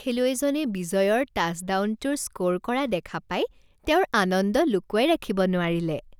খেলুৱৈজনে বিজয়ৰ টাচডাউনটোৰ স্ক'ৰ কৰা দেখা পাই তেওঁৰ আনন্দ লুকুৱাই ৰাখিব নোৱাৰিলে